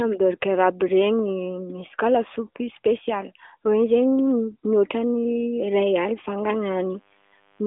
amborgera àby ren̈y misy kà lasopy spesialy rô in̈y zen̈y mihoatra ny iray aly vangan̈any